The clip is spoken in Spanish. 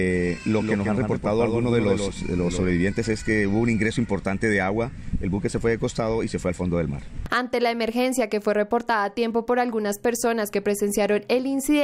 Eh, lo que nos han reportado algunos de los, los sobrevivientes es que hubo un ingreso importante de agua, el buque se fue de costado y se fue al fondo del mar. Ante la emergencia que fue reportada a tiempo por algunas personas que presenciaron el incidente,